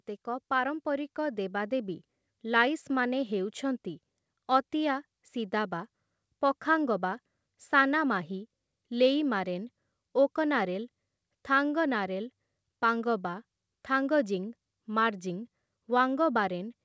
କେତେକ ପାରମ୍ପରିକ ଦେବା ଦେବୀ, ଲାଇସ୍ ମାନେ ହେଉଛନ୍ତି, ଅତିୟା ସିଦାବା, ପଖାଙ୍ଗବା, ସାନାମାହୀ, ଲେଇମାରେନ୍, ଓକନାରେଲ, ଥାଙ୍ଗନାରେଲ, ପାଙ୍ଗବା, ଥାଙ୍ଗଜିଂ, ମାର୍ଜିଂ, ୱାଙ୍ଗବାରେନ